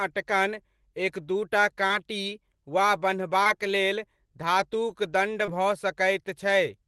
अँटकन एक दूटा काँटी वा बन्हबाक लेल धातुक दण्ड भऽ सकैत छै।